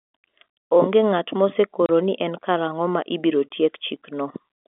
Onge ng'at mosekoro ni en karang'o ma ibiro tiek chikno.